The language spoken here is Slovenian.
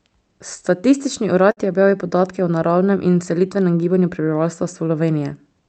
Statistični urad je objavil podatke o naravnem in selitvenem gibanju prebivalstva Slovenije.